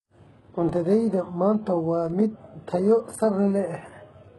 Cuntadayada maanta waa mid tayo sare leh.